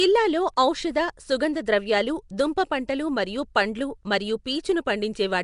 జిల్లాలో ఔషధ, సుగంధ ద్రవ్యాలు, దుంప పంటలు మరియు పండ్లు మరియు పీచును పండించే